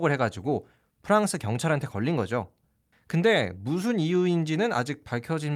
해가지고 프랑스 경찰한테 걸린 거죠. 근데 무슨 이유인지는 아직 밝혀진